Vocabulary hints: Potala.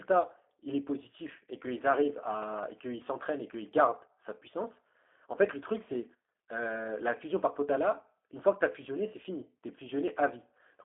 résultat il est positif et qu'ils arrivent à et qu'ils s'entraînent et qu'ils gardent sa puissance, en fait le truc c'est euh, la fusion par Potala, une fois que tu as fusionné, c'est fini, tu es fusionné à vie. Donc